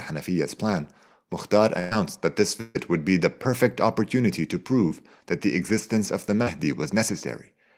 al-Hanafiyyah's plan, Mukhtar announced that this visit would be the perfect opportunity to prove that the existence of the Mahdi was necessary